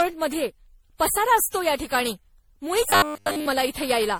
रेस्टॉरंटमध्ये, पसारा असतो या ठिकाणी, मुळीच आवडत नाही मला इथे यायला.